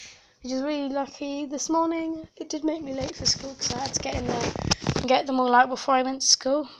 which is really lucky. This morning it did make me late for school because I had to get in there and get them all out before I went to school,